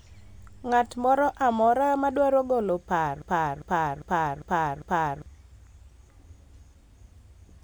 ng'at moro amora madwaro golo paro